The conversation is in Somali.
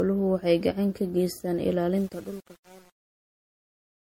Xooluhu waxay gacan ka geystaan ??ilaalinta dhulka xaalufka deegaanka.